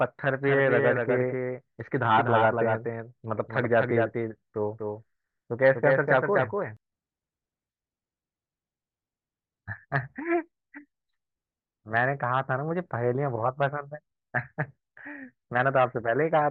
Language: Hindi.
पत्थर पे रगड़ के इसकी धार लगाते हैं मतलब थक जाती है तो तो क्या इसका आंसर चाकू है मैंने कहा था ना मुझे पहेलियां बहुत पसंद है मैंने तो आपसे पहले ही कहा